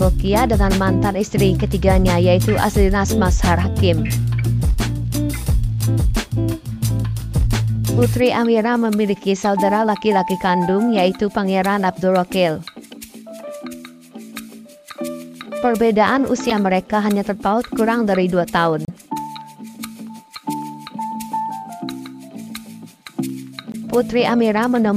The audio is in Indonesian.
Bokia dengan mantan istri ketiganya yaitu Aslinas Mashar Hakim. Putri Amira memiliki saudara laki-laki kandung yaitu Pangeran Abdul Rokil. Perbedaan usia mereka hanya terpaut kurang dari dua tahun. Putri Amira menempuh